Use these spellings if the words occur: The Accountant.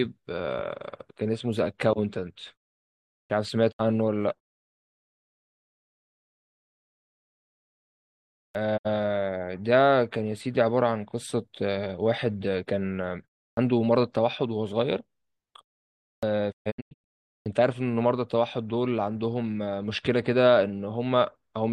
آه، كان اسمه ذا اكاونتنت مش عارف سمعت عنه ولا لا آه، ده كان يا سيدي عباره عن قصه آه، واحد آه، كان آه، عنده مرض التوحد وهو صغير آه، فاهمني انت عارف ان مرضى التوحد دول عندهم آه، مشكله كده ان هم او